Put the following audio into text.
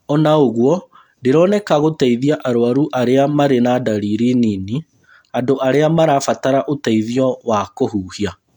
onaũguo ndĩroneka gũteithia arwaru arĩa marĩ na dariri nini- andũ arĩa matarabatara ũteithio wa kũhuhia